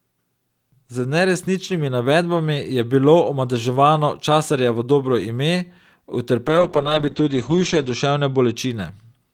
Z neresničnimi navedbami je bilo omadeževano Časarjevo dobro ime, utrpel pa naj bi tudi hujše duševne bolečine.